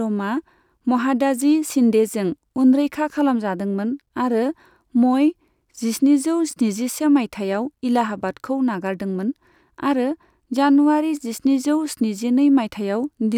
आलमआ महादाजी शिन्देजों उनरैखा खालाम जादोंमोन आरो मइ जिस्निजौ स्निजिसे मायथाइयाव इलाहाबादखौ नागारदोंमोन आरो जानुवारि जिस्निजौ स्निजिनै मायथाइयाव